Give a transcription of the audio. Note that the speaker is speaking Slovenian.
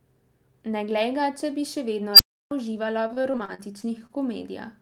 Ne glej ga, če bi še vedno uživala v romantičnih komedijah.